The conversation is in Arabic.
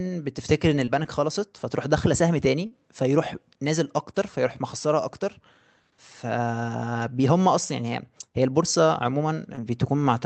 بتفتكر ان البنك خلصت فتروح داخله سهم تاني فيروح نازل اكتر فيروح مخسره اكتر فبيهم اصلا يعني هي هي البورصه عموما بتكون